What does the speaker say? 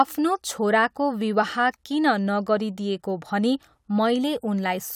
आफ्नो छोराको विवाह किन नगरिदिएको भनी मैले उनलाई